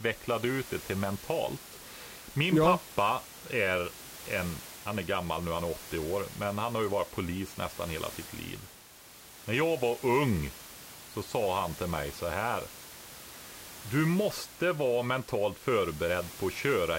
vecklade ut det till mentalt. Min ja. pappa är en han är gammal nu, han är 80 år. Men han har ju varit polis nästan hela sitt liv. När jag var ung så sa han till mig så här. Du måste vara mentalt förberedd på att köra